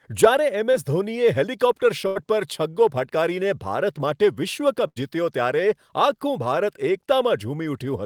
જ્યારે એમ.એસ. ધોનીએ helicopter shot પર છગ્ગો ફટકારીને ભારત માટે વિશ્વ કપ જીત્યો ત્યારે આખું ભારત એકતામાં ઝૂમી ઉઠ્યું